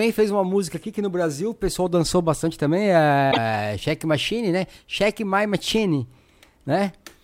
fez uma música aqui que no Brasil o pessoal dançou bastante também, é Check Machine, né? Check My Machine, né?